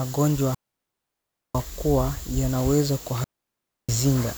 magonjwa kwa kuwa yanaweza kuharibu mizinga